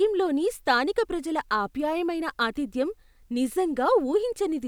సిక్కింలోని స్థానిక ప్రజల ఆప్యాయమైన ఆతిథ్యం నిజంగా ఊహించనిది.